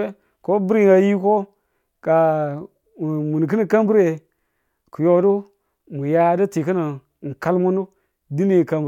ko biri a yiko ka mun ki̱nin kambure ki̱ yodu mu yayadu ti ki̱nin ng kal munu dine kamburu